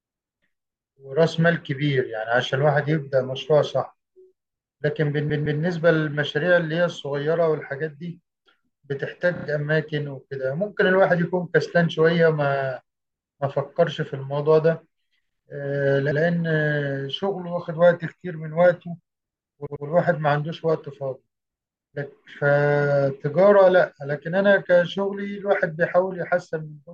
وراس مال كبير يعني عشان الواحد يبدأ مشروع صح لكن بالنسبة للمشاريع اللي هي الصغيرة والحاجات دي بتحتاج أماكن وكده ممكن الواحد يكون كسلان شوية ما ما فكرش في الموضوع ده آه، لأن آه، شغله واخد وقت كتير من وقته والواحد ما عندوش وقت فاضي لك- فالتجارة لا لكن أنا كشغلي الواحد بيحاول يحسن من